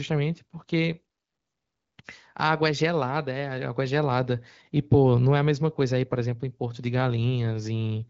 justamente porque a água é gelada, é, a água é gelada. E, pô, não é a mesma coisa aí, por exemplo, em Porto de Galinhas, em,